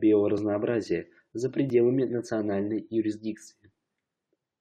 биоразнообразия за пределами национальной юрисдикции.